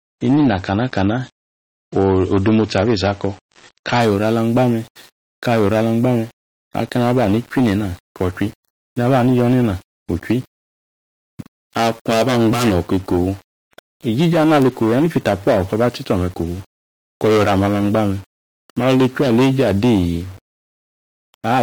inina kana kana odemotsi abi si ako̱. Kayo oru ala angba me, pqppkayo oru ala angba me̱ ake̱ni aba hani chwi nena ko̱ chwi, keni aba hani yo̱ nena wu chwi. Akung aba angba no̱ kiko fu, ijiji anu ali kofu ni fit apu awo ko̱ba tsitso̱ ome̱ kofu koyo oru ame̱ ala angba me. Malechu aleeje adi